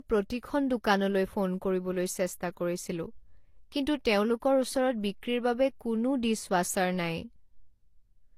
প্ৰতিখন দোকানলৈ ফোন কৰিবলৈ চেষ্টা কৰিছিলোঁ, কিন্তু তেওঁলোকৰ ওচৰত বিক্ৰীৰ বাবে কোনো ডিছৱাশ্বাৰ নাই।